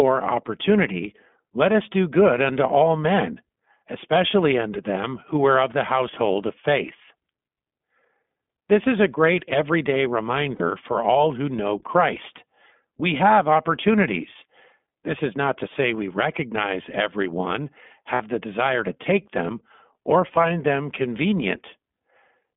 opportunity, let us do good unto all men, especially unto them who are of the household of faith. This is a great everyday reminder for all who know Christ. We have opportunities. This is not to say we recognize everyone, have the desire to take them, or find them convenient.